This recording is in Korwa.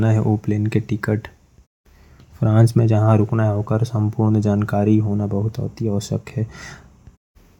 के टिकट और जहां रुकना है। वहां के पूरा जानकारी होना